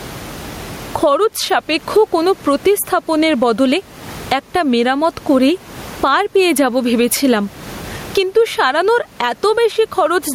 খরচসাপেক্ষ কোনও প্রতিস্থাপনের বদলে একটা মেরামত করেই পার পেয়ে যাবো ভেবেছিলাম, কিন্তু সারানোর এত বেশি খরচ